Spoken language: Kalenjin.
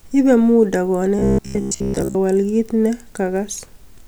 Ebee mudaa konetkei chitoo kowal kiit ne kagas